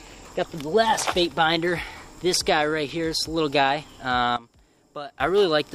got the last bait binder. This guy right here, this little guy. Um, but I really like